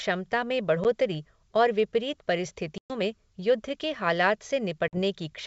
क्षमता में बढ़ोतरी और विपरीत परिस्थितियों में युद्ध के हालात से निपटने की